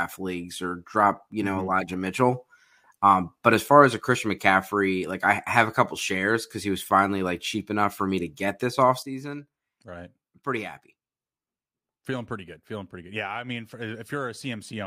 leagues or drop, you know, mm-hmm. Elijah Mitchell. Um, but as far as a Christian McCaffrey, like I have a couple shares because he was finally like cheap enough for me to get this off season. Right. I'm pretty happy. Feeling pretty good. Feeling pretty good. Yeah. I mean, for, if you're a CMC